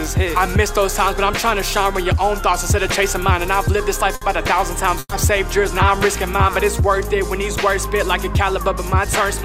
hit. I miss those times, but I'm trying to shine with your own thoughts instead of chasing mine. And I've lived this life about a thousand times and I've saved yours, now I'm risking mine, but it's worth it when these words spit like a caliber, but my turn